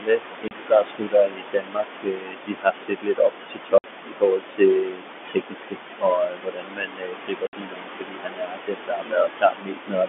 alle enkeltstartsrytter i Danmark, øh, de har set lidt op til Toft i forhold til det tekniske, og øh, hvordan man øh, griber sådan en anden, fordi han er den, der har været klart mest nørdet